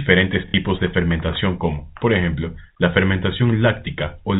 diferentes tipos de fermentación como, por ejemplo, la fermentación láctica o la